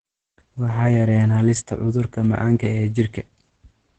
Waxay yareeyaan halista cudurka macaanka ee jirka.